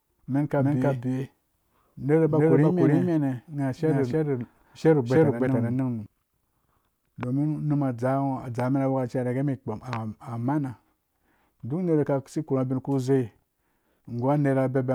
amen ka beye nera ba korhu ngha mimihane ngha shiya ru gbeta na na nangh unum domin unum a dzaa men awekaci re gee men kpom amana duk nera kasi korhu ngha bin ku zei gu anera abibe